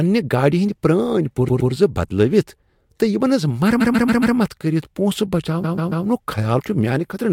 پننِہ گاڑِ ہٕندۍ پرٲنۍ پرزٕ بدلٲوتھ تہٕ یمن ہنٛز مرمت کٔرتھ پونٛسہٕ بچاونک خیال چھ میانہ خٲطرٕ